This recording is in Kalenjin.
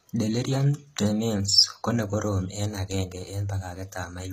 delirium tremens ko ne korom en agengei en bagaget ab maywek